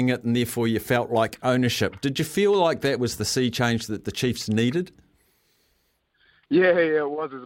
it, and therefore you felt like ownership. Did you feel like that was the sea change that the Chiefs needed? Yeah, yeah, it was. It was a